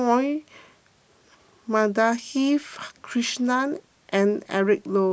Moey Madhavi Krishnan and Eric Low